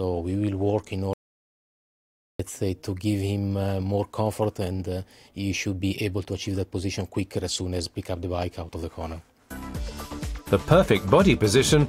So we will work in order let's say to give him uh, more comfort and uh, he should be able to achieve that position quicker as soon as pick up the bike out of the corner. The perfect body position